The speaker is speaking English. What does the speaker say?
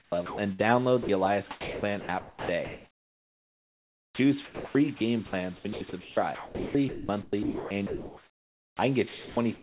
level and download the Elias Game Plan app today. Choose from three game plans when you subscribe weekly, monthly, or annual. I can get